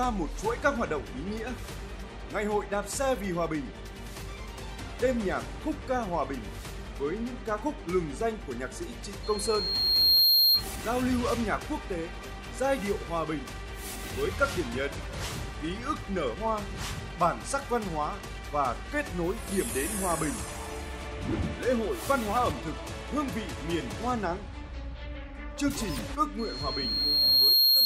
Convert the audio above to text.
một chuỗi các hoạt động ý nghĩa. Ngày hội đạp xe vì hòa bình, đêm nhạc khúc ca hòa bình với những ca khúc lừng danh của nhạc sĩ Trịnh Công Sơn. Giao lưu âm nhạc quốc tế, giai điệu hòa bình với các điểm nhấn, ký ức nở hoa, bản sắc văn hóa và kết nối điểm đến hòa bình. Lễ hội văn hóa ẩm thực hương vị miền hoa nắng. Chương trình ước nguyện hòa bình với tâm